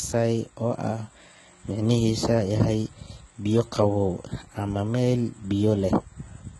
Masaai ah oo macnihiisu yahay “biyo qabow” ama “meel biyo leh.”